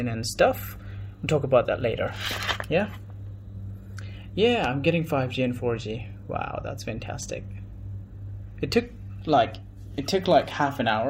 in and stuff we'll talk about that later yeah yeah i'm getting 5g and 4g wow that's fantastic it took like it took like half an hour